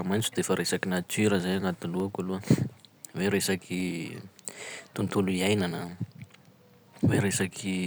maitso de fa resaky nature zay agnaty lohako aloha, hoe resaky tontolo iainana, hoe resaky